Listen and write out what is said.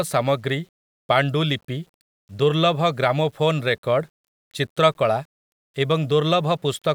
ସାମଗ୍ରୀ, ପାଣ୍ଡୁଲିପି, ଦୁର୍ଲଭ ଗ୍ରାମୋଫୋନ୍ ରେକର୍ଡ, ଚିତ୍ରକଳା ଏବଂ ଦୁର୍ଲଭ ପୁସ୍ତକ